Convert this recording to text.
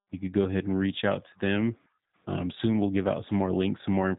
you could go ahead and reach out to them. Um, soon we'll give out some more links, some more